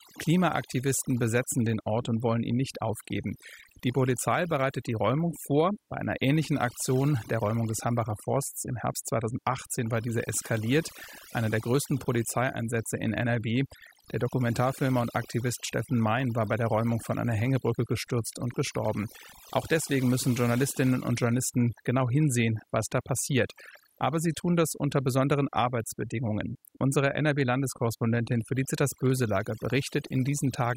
Klimaaktivisten besetzen den Ort und wollen ihn nicht aufgeben. Die Polizei bereitet die Räumung vor. Bei einer ähnlichen Aktion der Räumung des Hambacher Forsts im Herbst 2018 war diese eskaliert. Einer der größten Polizeieinsätze in NRW. Der Dokumentarfilmer und Aktivist Steffen Mein war bei der Räumung von einer Hängebrücke gestürzt und gestorben. Auch deswegen müssen Journalistinnen und Journalisten genau hinsehen, was da passiert. Aber sie tun das unter besonderen Arbeitsbedingungen. Unsere NRW-Landeskorrespondentin Felicitas Böselager berichtet in diesen Tagen